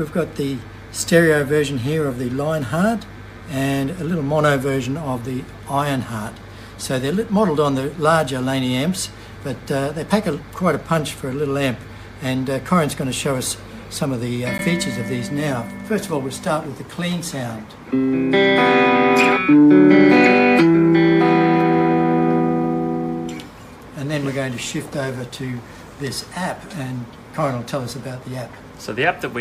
We've got the stereo version here of the Lionheart and a little mono version of the Ironheart. So they're modelled on the larger Laney amps but uh, they pack a, quite a punch for a little amp and uh, going to show us some of the uh, features of these now. First of all, we'll start with the clean sound. And then we're going to shift over to this app and Corin will tell us about the app. So the app that we're